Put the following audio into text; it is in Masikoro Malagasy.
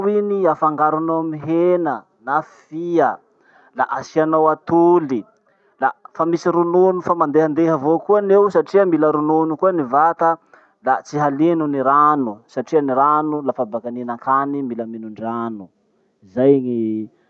iny afangaronao amy hena na fia la asianao atoly la fa misy ronono fa mandehandeha avao koa ny eo satria mila ronono koa ny vata la tsy halino ny rano satria ny laha baka nihinankany mila minondrano. Zay ny